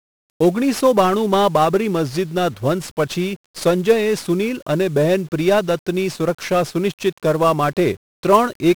ઓગણીસસો બાણુંમાં બાબરી મસ્જિદના ધ્વંસ પછી સંજયે સુનીલ અને બહેન પ્રિયા દત્તની સુરક્ષા સુનિશ્ચિત કરવા માટે ત્રણ